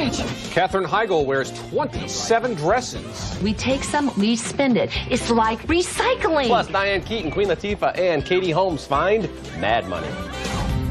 Katherine Heigl wears 27 dresses. We take some, we spend it. It's like recycling. Plus, Diane Keaton, Queen Latifah, and Katie Holmes find mad money.